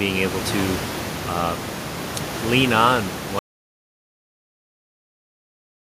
being able to uh, lean on one positivity